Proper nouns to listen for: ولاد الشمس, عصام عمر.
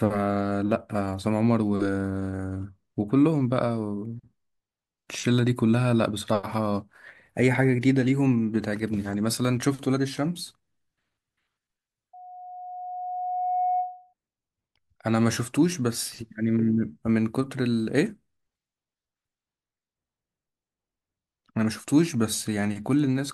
فلا عصام عمر و... وكلهم بقى الشلة دي كلها لا بصراحة أي حاجة جديدة ليهم بتعجبني يعني مثلا شفت ولاد الشمس أنا ما شفتوش بس يعني من, من كتر الإيه أنا ما شفتوش بس يعني كل الناس